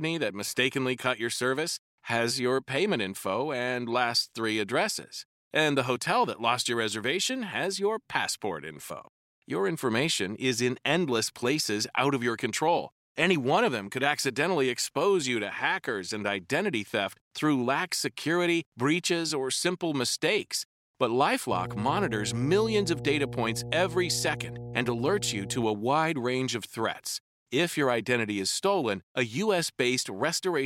that mistakenly cut your service has your payment info and last three addresses. And the hotel that lost your reservation has your passport info. Your information is in endless places out of your control. Any one of them could accidentally expose you to hackers and identity theft through lax security, breaches, or simple mistakes. But Lifelock monitors millions of data points every second and alerts you to a wide range of threats. If your identity is stolen, a US based restoration